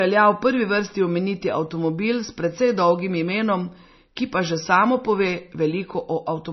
velja v prvi vrsti omeniti avtomobil s precej dolgim imenom, ki pa že samo pove veliko o